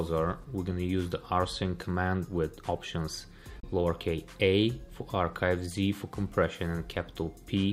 are we're gonna use the rsync command with options lowercase a for archive z for compression and capital p